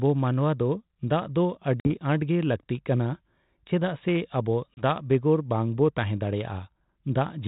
ᱢᱟᱱᱣᱟ ᱫᱚ ᱫᱟᱜ ᱫᱚ ᱟᱹᱰᱤ ᱟᱸᱴᱜᱮ ᱞᱟᱹᱠᱛᱤ ᱠᱟᱱᱟ ᱪᱮᱫᱟᱜ ᱥᱮ ᱟᱵᱚ ᱫᱟᱜ ᱵᱮᱜᱚᱨ ᱵᱟᱝ ᱵᱚ ᱛᱟᱸᱦᱮ ᱫᱟᱲᱮᱭᱟᱜᱼᱟ ᱾ ᱫᱟᱜ